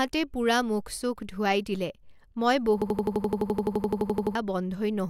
পুৰা মুখ চুখ ধুৱাই দিলে মই বহুত বন্ধই